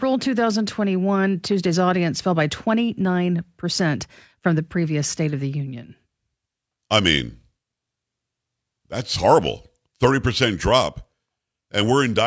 2021. Tuesday's audience fell by 29% from the previous State of the Union. I mean, that's horrible. 30% drop. And we're in